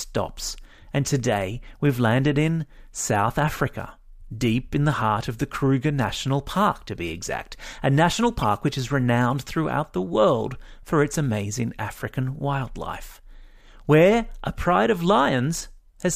stops. And today, we've landed in South Africa, deep in the heart of the Kruger National Park, to be exact, a national park which is renowned throughout the world for its amazing African wildlife, where a pride of lions has